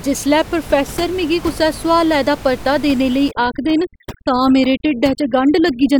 जिसलै प्रोफैस्सर मिगी कुसै सोआलै दा परता देने लेई आखदे न तां मेरे ढिड्ढै च गंढ लग्गी